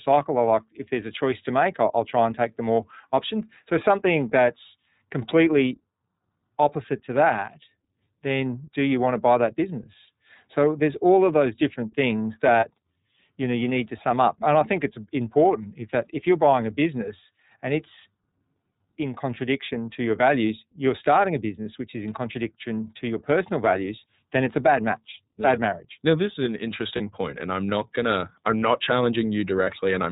recycle. I like if there's a choice to make, I'll, I'll try and take the more options. So something that's completely opposite to that, then do you want to buy that business? So there's all of those different things that you know you need to sum up, and I think it's important if that if you're buying a business and it's in contradiction to your values, you're starting a business which is in contradiction to your personal values, then it's a bad match bad yeah. marriage. Now this is an interesting point, and I'm not gonna I'm not challenging you directly, and I'm